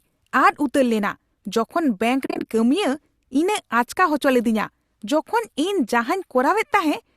ᱟᱫ ᱩᱛᱟᱹᱨ ᱞᱮᱫᱟ ᱡᱚᱠᱷᱚᱱ ᱵᱮᱹᱝᱠ ᱨᱮᱱ ᱠᱟᱹᱢᱤᱭᱟᱹ ᱤᱧᱮ ᱟᱪᱠᱟ ᱦᱚᱪᱚ ᱞᱤᱫᱤᱧᱟ, ᱡᱚᱠᱷᱚᱱ ᱤᱧ ᱡᱟᱦᱟᱸᱧ ᱠᱚᱨᱟᱣᱮᱫ ᱛᱟᱦᱮᱸ